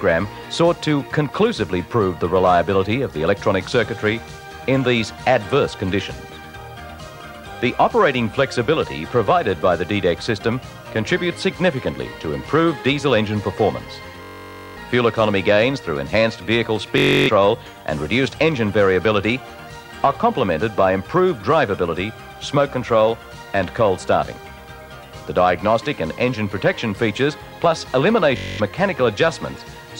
program sought to conclusively prove the reliability of the electronic circuitry in these adverse conditions. The operating flexibility provided by the DDEC system contributes significantly to improved diesel engine performance. Fuel economy gains through enhanced vehicle speed control and reduced engine variability are complemented by improved drivability, smoke control and cold starting. The diagnostic and engine protection features, plus elimination mechanical adjustments,